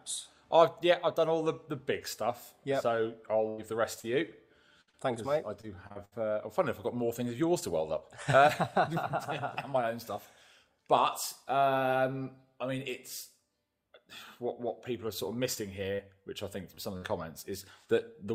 gaps. I've, yeah, I've done all the, the big stuff. Yeah. So I'll leave the rest to you. Thanks, mate. I do have. Uh, oh, funny enough, I've got more things of yours to weld up. Uh, my own stuff. But um, I mean, it's what what people are sort of missing here, which I think from some of the comments is that the